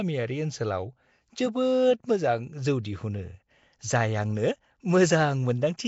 गामियारि ओनसोलाव जोबोद मोजां जौ दिहुनो, जाय आंनो मोजां मोन्दांथि